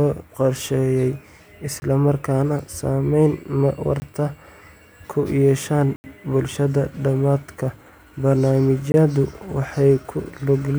loo qorsheeyay, isla markaana saamayn waarta ku yeeshaan bulshada. Dhammadka barnaamijyadu waxay ku lug